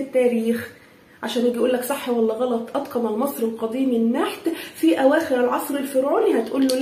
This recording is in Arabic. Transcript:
التاريخ عشان يجي يقول لك صح ولا غلط اتقن المصري القديم النحت في اواخر العصر الفرعوني هتقول له